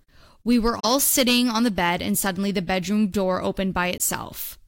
We were all sitting on the bed and suddenly the bedroom door opened by itself.